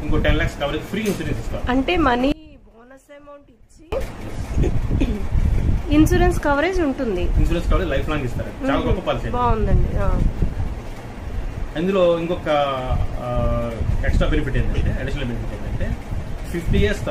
ఇంకో ten lakhs coverage free insurance ఇస్తారు అంటే మనీ బోనస్ అమౌంట్ ఇచ్చి ఇన్సూరెన్స్ కవరేజ్ ఉంటుంది ఇన్సూరెన్స్ కవరేజ్ లైఫ్ లాంగ్ ఇస్తారు చాలా గొప్ప పాలసీ బాగుందండి అందులో ఇంకొక ఎక్స్ట్రా బెనిఫిట్ ఏంటంటే అడిషనల్ బెనిఫిట్ ఏంటంటే ఫిఫ్టీ ఇయర్స్